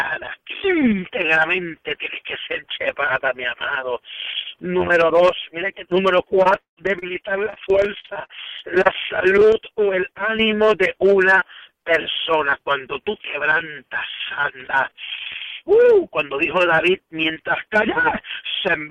Íntegramente tiene que ser llevada, mi amado. Número dos, mira que número cuatro, debilitar la fuerza, la salud o el ánimo de una persona. Cuando tú quebrantas, anda ¡Uh! cuando dijo David, mientras callaba, se